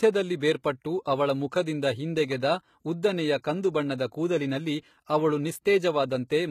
ಮಧ್ಯದಲ್ಲಿ ಬೇರ್ಪಟ್ಟು ಅವಳ ಮುಖದಿಂದ ಹಿಂದೆಗೆದ ಉದ್ದನೆಯ ಕಂದು ಬಣ್ಣದ ಕೂದಲಿನಲ್ಲಿ ಅವಳು ನಿಸ್ತೇಜವಾದಂತೆ